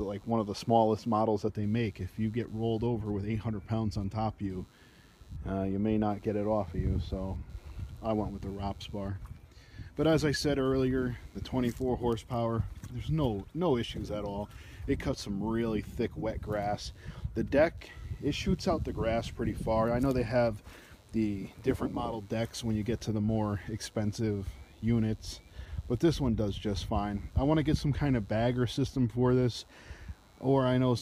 like one of the smallest models that they make. If you get rolled over with 800 pounds on top of you, uh, you may not get it off of you, so I went with the ROPS bar. But as I said earlier, the 24 horsepower, there's no, no issues at all. It cuts some really thick wet grass. The deck, it shoots out the grass pretty far. I know they have the different model decks when you get to the more expensive units, but this one does just fine. I want to get some kind of bagger system for this, or I know